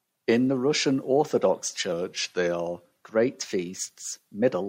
In the Russian Orthodox Church they are: Great Feasts, middle,